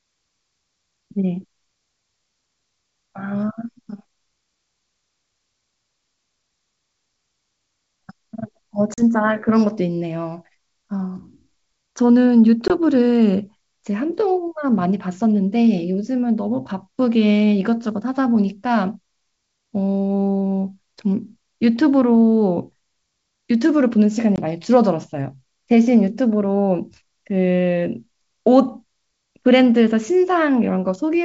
네. 아, 어, 진짜 그런 것도 있네요. 아, 저는 유튜브를 이제 한동안 많이 봤었는데 요즘은 너무 바쁘게 이것저것 하다 보니까 어, 좀 유튜브로 유튜브를 보는 시간이 많이 줄어들었어요. 대신 유튜브로 그 옷 브랜드에서 신상 이런 거